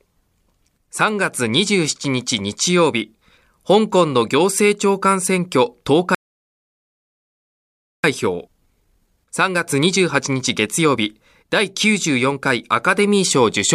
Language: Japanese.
3月27日日曜日、香港の行政長官選挙投開票。3月28日月曜日、第94回アカデミー賞授賞